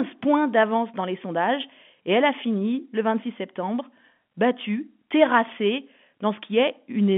points d'avance dans les sondages et elle a fini, le 26 septembre, battue, terrassée, dans ce qui est une